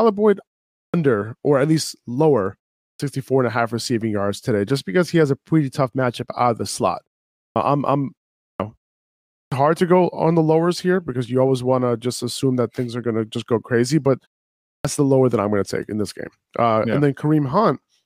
Boyd under or at least lower 64 and a half receiving yards today, just because he has a pretty tough matchup out of the slot. So I'm, I'm, know, hard to go on the lowers here because you always want to just assume that things are going to just go crazy, but that's the lower that I'm going to take in this game. Uh, yeah. And then Kareem Hunt,